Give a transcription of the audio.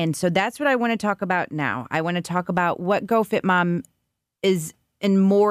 and so that's what I want to talk about now. I want to talk about what GoFit Mom is in more